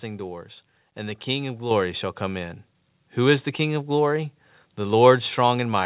doors, and the King of glory shall come in. Who is the King of glory? The Lord strong and